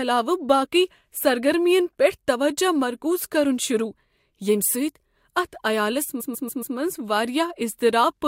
علاوٕ باقٕے سرگرمین پٮ۪ٹھ توجہ مرکوز کرن شروٗع ییٚمہ سۭتۍ اتھ عیالس منز واریاہ اضطراب